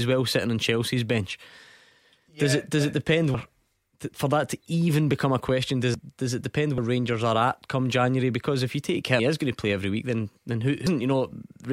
as well sitting on Chelsea's bench. Yeah, does it does it depend for that to even become a question? Does does it depend where Rangers are at come January? Because if you take him he is going to play every week, then then who who doesn't? You know,